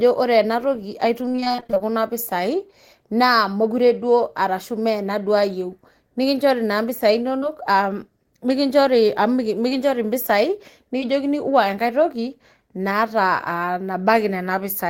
ajo ore enatoki, aitumiya te kuna mpisai naa mekure duo arashu mee ena duo ayeu, nikinchori naa mpisaii inono amu mikinchori mpisai nikijokini wua enkae toki naata ,nabaki nena mpisai,